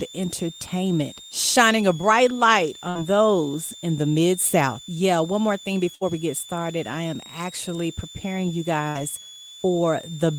entertainment, shining a bright light on those in the Mid South. Yeah, one more thing before we get started. I am actually preparing you guys for the